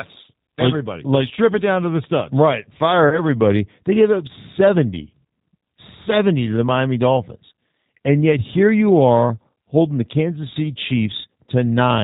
Yes. Like, everybody. Like strip it down to the studs. Right. Fire everybody. They gave up 70. 70 to the Miami Dolphins. And yet here you are holding the Kansas City Chiefs to nine